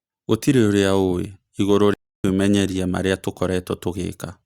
Gũtĩrĩ ũrĩa ũĩ igũrũ kwĩmenyeria marĩa tũkoretwo tũgĩka